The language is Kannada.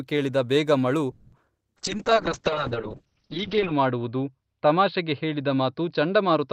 ಕೇಳಿದ ಬೇಗಂಅಳು ಚಿಂತಾಗ್ರಸ್ತಳಾದಳು, ಈಗೇನು ಮಾಡುವುದು, ತಮಾಷೆಗೆ ಹೇಳಿದ ಮಾತು ಚಂಡಮಾರುತವಾಗಿ